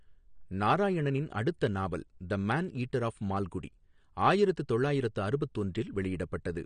நாராயணனின் அடுத்த நாவல் the man eater of Malgudi, ஆயிரத்து தொள்ளாயிரத்து அறுபத்தொன்றில் வெளியிடப்பட்டது.